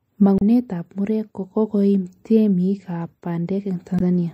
Mangunet ab murek ko kokoim temiik ab pandeek en Tanzania